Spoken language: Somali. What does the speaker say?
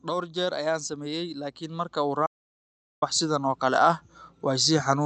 Dhowr jeer ayaan sameeyay laakiin marka uu wax sidan oo kale ah, way sii xanuunaysaa.